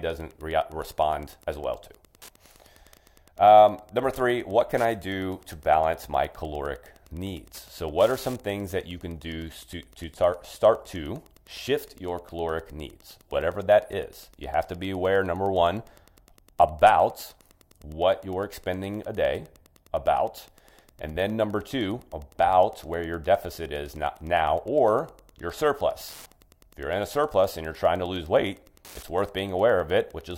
doesn't re- respond as well to. Um, number three, what can I do to balance my caloric needs. So, what are some things that you can do to, to tar- start to shift your caloric needs, whatever that is? You have to be aware, number one, about what you're expending a day, about, and then number two, about where your deficit is now or your surplus. If you're in a surplus and you're trying to lose weight, it's worth being aware of it, which is